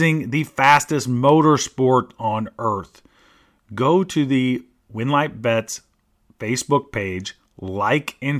using the fastest motorsport on earth. Go to the Winlight Bets Facebook page, like and